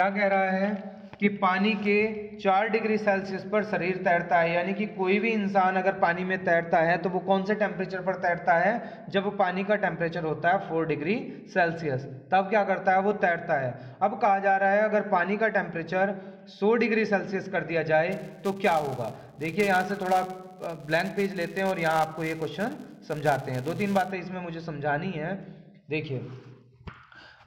क्या कह रहा है कि पानी के चार डिग्री सेल्सियस पर शरीर तैरता है यानी कि कोई भी इंसान अगर पानी में तैरता है तो वो कौन से टेम्परेचर पर तैरता है जब पानी का टेम्परेचर होता है फोर डिग्री सेल्सियस तब क्या करता है वो तैरता है अब कहा जा रहा है अगर पानी का टेम्परेचर सौ डिग्री सेल्सियस कर दिया जाए तो क्या होगा देखिए यहाँ से थोड़ा ब्लैंक पेज लेते हैं और यहाँ आपको ये क्वेश्चन समझाते हैं दो तीन बातें इसमें मुझे समझानी है देखिए